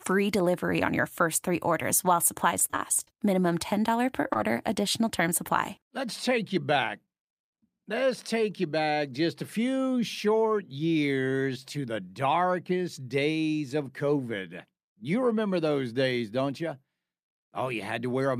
free delivery on your first three orders while supplies last. Minimum $10 per order, additional term supply. Let's take you back. Let's take you back just a few short years to the darkest days of COVID. You remember those days, don't you? Oh, you had to wear a